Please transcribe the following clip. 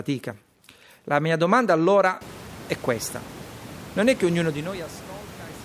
fatica. La mia domanda allora è questa. Non è che ognuno di noi ascolta e si